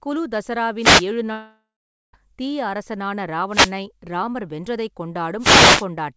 குலு தசராவின் ஏழு தீய அரசனான ராவணனை ராமர் வென்றதைக் கொண்டாடும் ஒரு கொண்டாட்டம்.